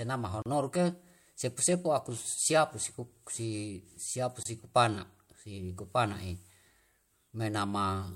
senama honoru ke sepu sepu aku siapusi kupana si kupana'i. Menama